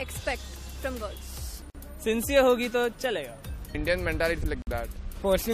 expect from girls. Sincere होगी तो चलेगा. Indian mentality is like that. Personally,